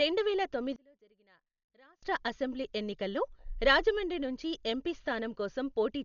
రెండువేల తొమ్మిదిలో జరిగిన రాష్ట్ర అసెంబ్లీ ఎన్నికల్లో రాజమండ్రి నుంచి ఎంపీ స్థానం కోసం పోటీ